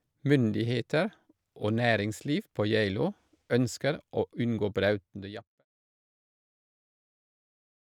Myndigheter og næringsliv på Geilo ønsker å unngå brautende japper og bråkete ungdommer.